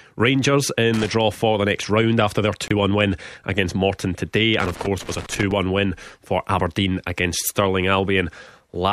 Rangers in the draw for the next round after their 2 1 win against Morton today. And of course, it was a 2 1 win for Aberdeen against Stirling Albion